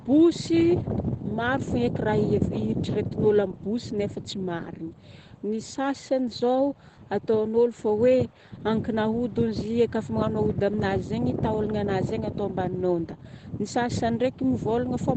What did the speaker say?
Bosy, maro fogna eky raha evy eritriretin'olo nefa tsy marigny ny sasany zao ataon'olo fa hoe ankin'aody hony izi e.kafa magnano aody amin'azy zegny, taôlagna anazy zegny atao ambany ondagna. Ny sasany ndreka mivôlagna fa